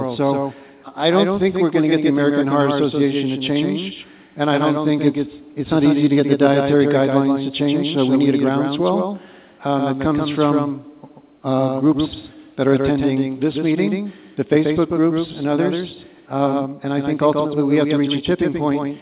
world. So I don't think we're going to get the American Heart Association to change, and I don't think it's, it's not easy to get the dietary guidelines to change, so we need a groundswell um, that comes from uh, groups that are attending this meeting, the Facebook groups and others, um, and I think ultimately we have to reach a tipping point